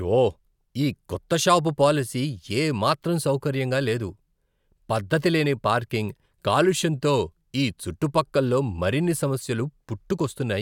ఈ కొత్త shop policy ఏమాత్రం సౌకర్యంగా లేదు. పద్ధతి లేని పార్కింగ్, కాలుష్యంతో ఈ చుట్టుపక్కల్లో మరిన్ని సమస్యలు పుట్టుకొస్తున్నాయి.